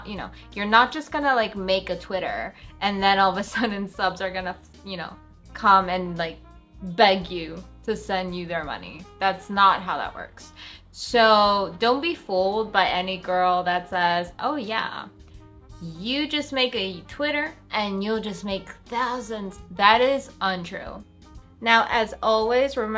you know, you're not just gonna like make a Twitter and then all of a sudden subs are gonna, you know, come and like beg you to send you their money. That's not how that works. So don't be fooled by any girl that says, oh yeah, you just make a Twitter and you'll just make thousands. That is untrue. Now, as always, remember